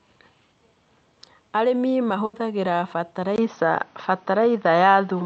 Arĩmi mahũthagĩra bataraitha ya thumu.